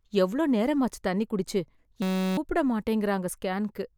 எவ்ளோ நேரமாச்சு தண்ணி குடிச்சு, கூப்பிட மாட்டேங்கிறாங்க ஸ்கேன்க்கு.